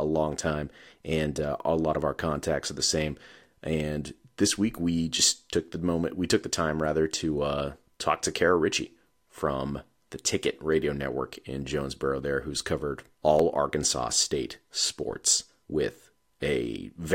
a long time, and uh, a lot of our contacts are the same. And this week, we just took the moment, we took the time rather to uh, talk to Kara Richey from the Ticket Radio Network in Jonesboro, there, who's covered all Arkansas State sports with a